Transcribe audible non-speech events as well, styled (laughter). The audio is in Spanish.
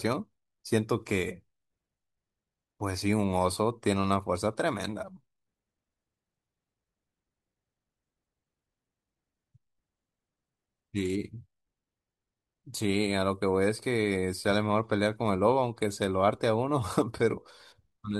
siento que, pues sí, un oso tiene una fuerza tremenda. Sí, Sí, a lo que voy es que sale mejor pelear con el lobo, aunque se lo arte a uno, (laughs) pero